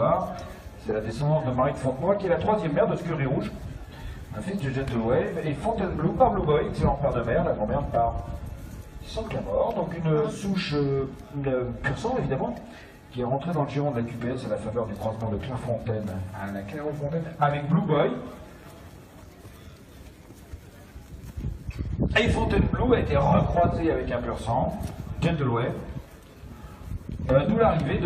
C'est la descendance de Marie de Fontenoy, qui est la troisième mère de Scurry Rouge, un fils de Jet-Wave, et Blue par Blue Boy, excellent père de mère, la grand-mère par Sankamore, donc une souche de euh, évidemment, qui est rentrée dans le giron de la QPS à la faveur du croisement de fontaine. à la Clairefontaine avec Blue Boy, Et Fontainebleau a été recroisé avec un pur sang, Gentleway, d'où l'arrivée de